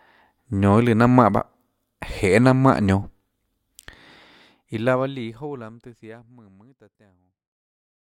nionå iâ líã nanâ mánhã bahâ jeê nanâ mánhã nionå iã laã líã iâ jouà laã mønâ tøhê jiáâ jmùnã mønhà taã tiánã jonã